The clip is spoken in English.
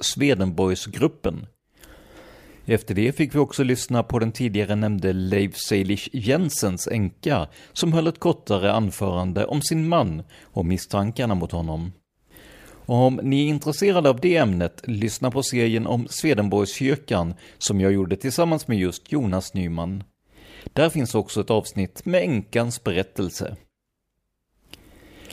Swedenborgsgruppen. Efter det fick vi också lyssna på den tidigare nämnde Leif Seilich Jensens änka som höll ett kortare anförande om sin man och misstankarna mot honom. Om ni är intresserade av det ämnet, lyssna på serien om Swedenborgskyrkan som jag gjorde tillsammans med just Jonas Nyman. Där finns också ett avsnitt med änkans berättelse.